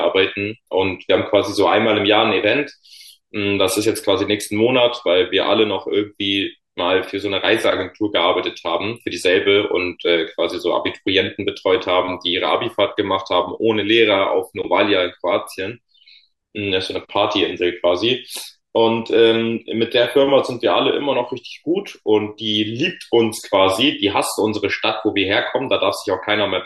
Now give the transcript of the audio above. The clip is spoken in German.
arbeiten. Und wir haben quasi so einmal im Jahr ein Event. Ähm, Das ist jetzt quasi nächsten Monat, weil wir alle noch irgendwie mal für so eine Reiseagentur gearbeitet haben, für dieselbe und äh, quasi so Abiturienten betreut haben, die ihre Abifahrt gemacht haben, ohne Lehrer auf Novalia in Kroatien. Mm, Das ist so eine Partyinsel quasi. Und ähm, mit der Firma sind wir alle immer noch richtig gut und die liebt uns quasi. Die hasst unsere Stadt, wo wir herkommen. Da darf sich auch keiner mehr